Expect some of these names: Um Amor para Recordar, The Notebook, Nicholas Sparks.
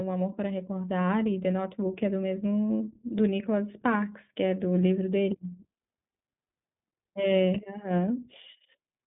Um Amor para Recordar e The Notebook é do mesmo do Nicholas Sparks, que é do livro dele. É, aham.